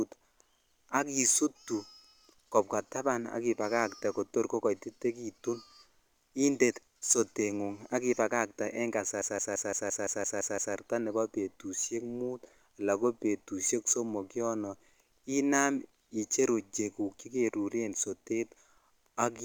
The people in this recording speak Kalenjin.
ak isutu kobwa tapan ak ibakatee kotor kokotitekitun inde sotengung ak ibakatee an kasarta nebo betushek mut ala ko somk inam icheru cheguu cheguu che keruren sotet ak